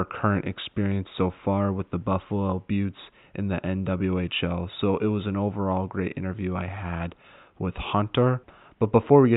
current experience so far with the Buffalo Beauts in the NWHL. So, it was an overall great interview I had with Hunter. But before we get